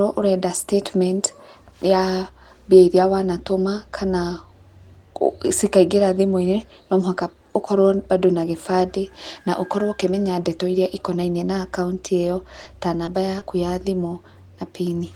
ũrenda statement, ya mbia iria wanatũma kana cikaingĩra thimũ-inĩ no mũhaka ũkorwo bado na gĩbandĩ na ũkorwo ũkĩmenya ndeto iria ikonainie na akaunti ĩyo ta namba yaku ya thimũ na pini.